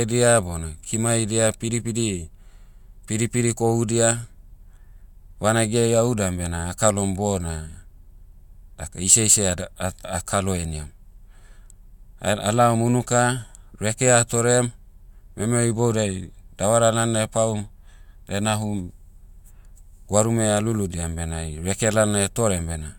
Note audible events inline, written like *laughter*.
rekedia bona kimaidia pidipidi- pidipidi kohudia, vanagi'ai a'udam bena a'kalom bona, dak iseise ad- ah- ah kalo heniam. A- alaom unuka, reke a'torem, memeo iboudai, davara lalnai *hesitation* paum, *hesitation* nahum, gwarume ah luludiam bena ai reke lalnai etorem bena,